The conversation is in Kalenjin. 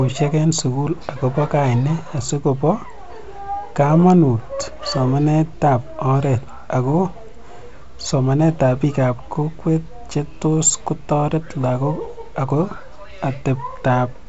eng sugul agoba kaine asigobo kamanuut somaneetab oret ago somanetab biikap kokwet chetos kotoret lagook ago ateptap